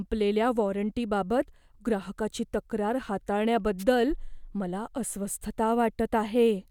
संपलेल्या वॉरंटीबाबत ग्राहकाची तक्रार हाताळण्याबद्दल मला अस्वस्थता वाटत आहे.